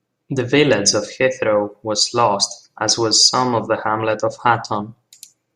The village of Heathrow was lost, as was some of the hamlet of Hatton.